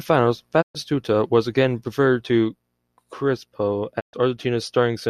finals, Batistuta was again preferred to Crespo Argentina's starting